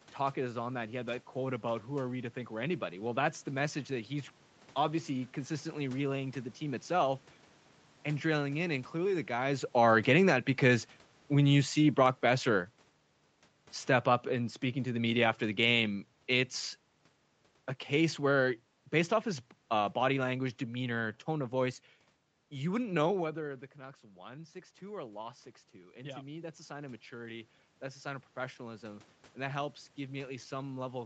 Talk is on that. He had that quote about who are we to think we're anybody? Well, that's the message that he's obviously consistently relaying to the team itself and drilling in. And clearly the guys are getting that because when you see Brock Boeser step up and speaking to the media after the game, it's a case where based off his uh, body language, demeanor, tone of voice, you wouldn't know whether the Canucks won 6 2 or lost 6 2. And yeah. to me, that's a sign of maturity. That's a sign of professionalism. And that helps give me at least some level of